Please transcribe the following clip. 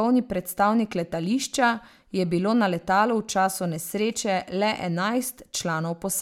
predstavnik letališča, je bilo na letalu v času nesreče le enajst članov